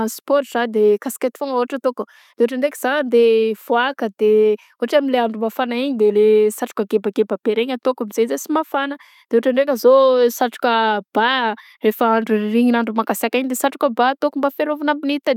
agnano sport za de kaskety foagna ôhatra ataoko de ôhatra ndraiky za andeha ivaoaka de ôhatra amile andro mafagna igny de le satroka gebageba be regny ataoko amzay za sy mafagna de ôhatra ndraika zao satroka ba rehefa andro rirignina andro mangasiaka de satroba ataoko mba fiarovagna amin'ny